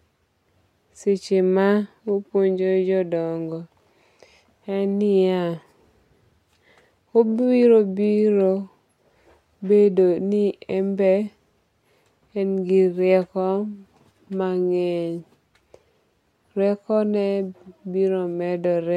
seche ma opuonjo jodongo en niya, obiro biro bedo ni enbe en gi rieko mang'eny, riekone biro medore